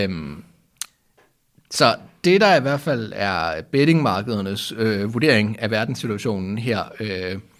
Øhm, så det, der i hvert fald er bettingmarkedernes øh, vurdering af verdenssituationen her øh,